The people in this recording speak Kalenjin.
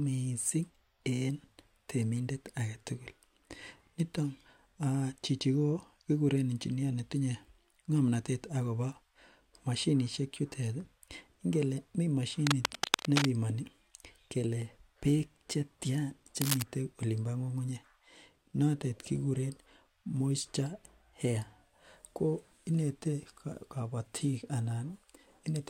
mising en temidet agetugul, niton chichi kiguren engineer netinyo ngomnotet agobo moshinishek cheter iih, ngele mi moshinit nebimoni kelee beek chetyaan chemiten olimbo ngungunyeek noteet kegureen misture air, ko inete kobotiik anan iih inete